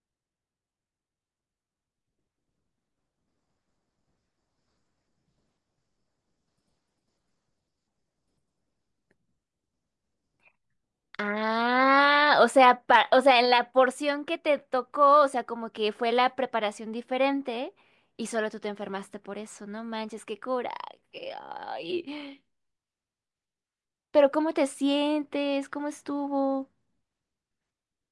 Ah, o sea, pa- o sea, en la porción que te tocó, o sea, como que fue la preparación diferente y solo tú te enfermaste por eso. No manches, qué coraje. Ay. Pero ¿cómo te sientes? ¿Cómo estuvo?